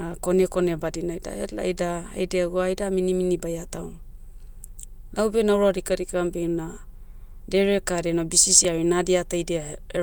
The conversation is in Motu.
Na kone kone badinai da helai da, haidia ego aida minimini baia tahum. Laube naura dikadikam beh ina, dere kadia na bisisi hari nadi ataidia,